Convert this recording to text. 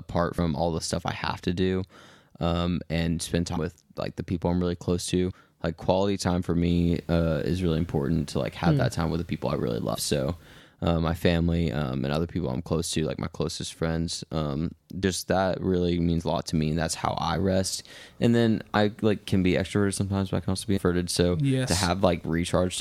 apart from all the stuff I have to do um, and spend time with like the people I'm really close to. Like quality time for me uh, is really important to like have mm. that time with the people I really love. So uh, my family um, and other people I'm close to, like my closest friends. Um, just that really means a lot to me, and that's how I rest. And then I like can be extroverted sometimes, but I can also be introverted. So yes. to have like recharge